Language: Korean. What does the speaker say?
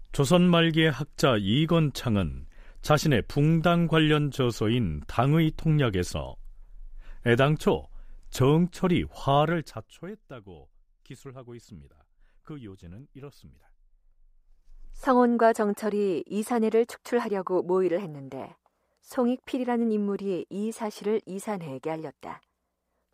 조선 말기의 학자 이건창은 자신의 붕당 관련 저서인 당의 통략에서 애당초 정철이 화를 자초했다고 기술하고 있습니다. 그 요지는 이렇습니다. 성원과 정철이 이산해를 축출하려고 모의를 했는데 송익필이라는 인물이 이 사실을 이산해에게 알렸다.